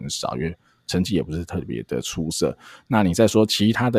很少，因为。成绩也不是特别的出色，那你再说其他的